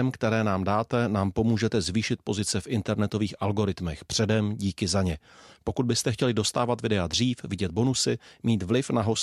které nám dáte, nám pomůžete zvýšit pozice v internetových algoritmech. Předem díky za ně. Pokud byste chtěli dostávat videa dřív, vidět bonusy, mít vliv na hosty